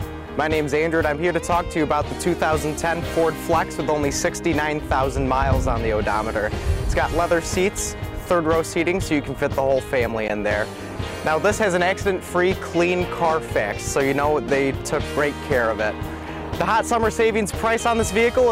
My name's Andrew and I'm here to talk to you about the 2010 Ford Flex with only 69,000 miles on the odometer. It's got leather seats, third row seating so you can fit the whole family in there. Now this has an accident-free clean Carfax so you know they took great care of it. The hot summer savings price on this vehicle